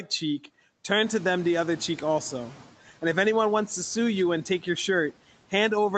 cheek, turn to them the other cheek also. And if anyone wants to sue you and take your shirt, hand over